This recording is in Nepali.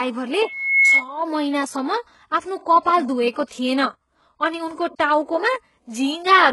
ड्राइभरले छ महिनासम्म आफ्नो कपाल धुएको थिएन अनि उनको टाउकोमा झिँगाहरू